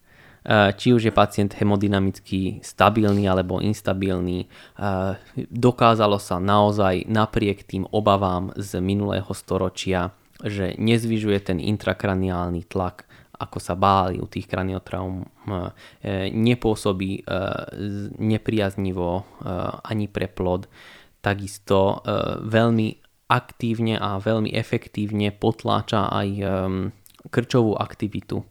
či už je pacient hemodynamicky stabilný alebo instabilný, e, dokázalo sa naozaj napriek tým obavám z minulého storočia, že nezvyžuje ten intrakraniálny tlak, ako sa báli u tých kraniotraum, e, e, nepôsobí e, nepriaznivo ani pre plod. Takisto veľmi aktívne a veľmi efektívne potláča aj krčovú aktivitu